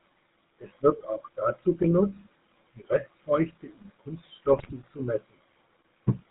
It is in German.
Es wird auch dazu genutzt, die Restfeuchte in Kunststoffen zu messen.